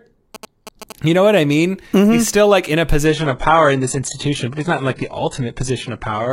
You know what I mean? Mm-hmm. He's still like in a position of power in this institution, but he's not in like the ultimate position of power,